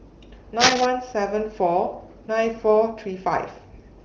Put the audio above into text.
nine one seven four nine four three five